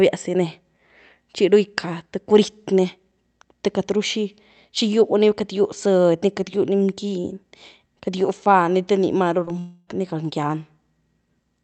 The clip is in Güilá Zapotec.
di ni, txi ru gyká th curit në te queity rú xi gyúni, queity rú gyú sëdy ni, queity gyú lim-gy ni, queity gyú fá ni te ni máru ru gani gal-ngyan.